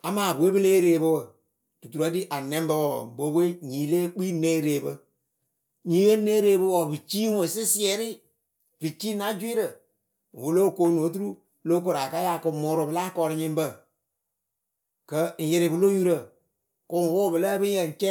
amaa epwe pɨ lée reepɨ wǝ. Duturǝ ɖi anɛŋbǝ wɔɔ bopwe nyii lée kpi ne reepɨ. Nyiŋye née reepɨ wɔɔ, pɨ ci ŋwɨ sɩsɩɛrɩ, pɨ ci na jwɩɩrǝ. wɨ wɨ lóo koonu lo koraka ya kɨŋ mʊrɩ pɨla akɔrʊnyɩŋbǝ, kɨ ŋ yɩrɩ pɨlo yurǝ kɨŋ wʊ pɨlǝ ǝpɨŋyǝ ŋ cɛ